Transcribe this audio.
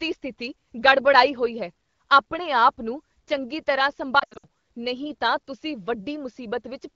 ਸਥਿਤੀ ਗੜਬੜਾਈ ਹੋਈ ਹੈ! ਆਪਣੇ ਆਪ ਨੂੰ ਚੰਗੀ ਤਰ੍ਹਾਂ ਸੰਭਾਲਵੋ ਨਹੀਂ ਤਾਂ ਤੁਸੀਂ ਵੱਡੀ ਮੁਸੀਬਤ ਵਿੱਚ